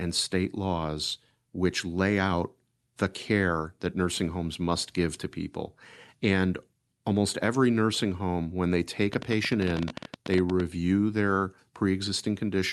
and state laws which lay out the care that nursing homes must give to people. And almost every nursing home, when they take a patient in, they review their pre existing conditions